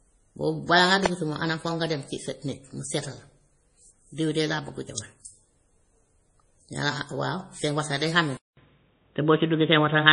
boo balaa ngaa dugg si moom xanaa foog nga dem ci sa nit mu seetal la, diw de laa bugg jabar, ñu ne la ah waaw seen wërsag de ànd na te boo si duggee seen wërsag